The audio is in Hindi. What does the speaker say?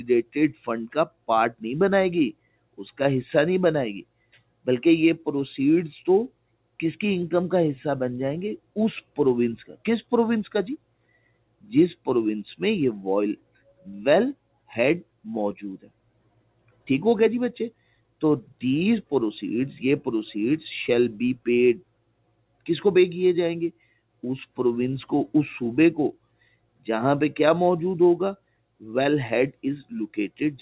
कंसोलिडेटेड फंड का पार्ट नहीं बनाएगी उसका हिस्सा नहीं बनाएगी बल्कि ये प्रोसीड्स तो किसकी इनकम का हिस्सा बन जाएंगे उस प्रोविंस का किस प्रोविंस का जी जिस प्रोविंस में ये वॉयल वेल हेड मौजूद है ठीक हो गया जी बच्चे तो दीज प्रोसीड्स ये प्रोसीड्स शेल बी पेड किसको पे किए जाएंगे उस प्रोविंस को उस सूबे को जहाँ पे क्या मौजूद होगा वेल हेड इज़ लोकेटेड